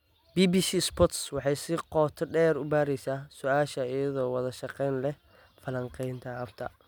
BBC Sports waxay si qoto dheer u baaraysaa su'aashaas iyadoo wada shaqayn la leh falanqeeyaha Opta.